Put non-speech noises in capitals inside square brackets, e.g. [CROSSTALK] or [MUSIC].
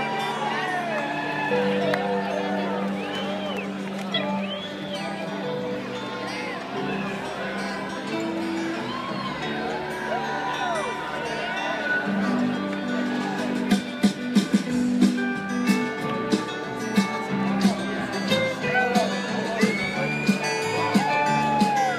yeah. [LAUGHS]